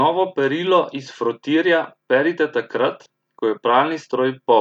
Novo perilo iz frotirja perite takrat, ko je pralni stroj